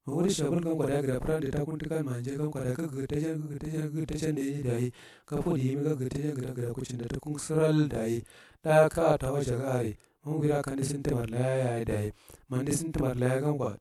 maga uddi shabul gan ko daye guta prancti tokum tikan maga jau ogan ka daye kagu gargat di ta ijan gugat di ta ijan gugat da tijan daye gorgalta ijan ra puddi daye gu puddi yemi ga gaddi ta ijan gata kuchinda takum sural daye, thāgth kata waza umva rakamdisin tumor layaya daye, ma umdu sin tumar laya gan ko